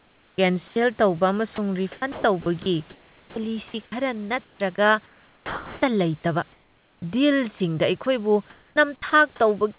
cancel ꯇꯧꯕ ꯑꯃꯁꯨꯡ refund ꯇꯧꯕꯒꯤ ꯄꯣꯂꯤꯁꯤ ꯈꯔ ꯅꯠꯇ꯭ꯔꯒ ꯑꯃꯠꯇ ꯂꯩꯇꯕ ꯗꯤꯜꯁꯤꯡꯗ ꯑꯩꯈꯣꯏꯕꯨ ꯅꯝꯊꯥꯛ ꯇꯧꯕꯒꯦ